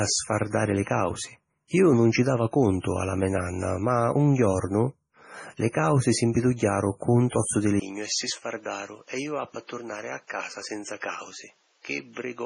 sfardari li càusi. Iu nun ci dava cuntu a la me nanna ma un jornu, li càusi si mpidugghiaru cu un tozzu di lignu e si sfardaru e iu appi a turnari a la casa senza càusi. Chi